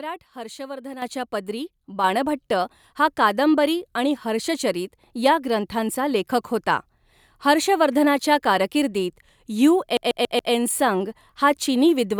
सम्राट हर्षवर्धनाच्या पदरी बाणभट्ट हा कादंबरी आणि हर्षचरित या ग्रंथांचा लेखक होता हर्षवर्धनाच्या कारकीर्दीत ह्यू एन संग हा चिनी विद्वान